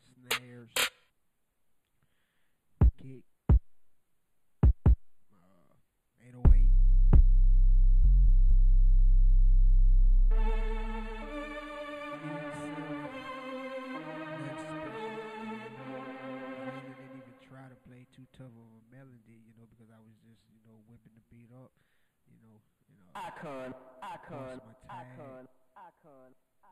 snares, kick, try to play too tough of a melody, you know, because I was just, you know, whipping the beat up, you know, you know. Icon, icon, icon, icon, icon.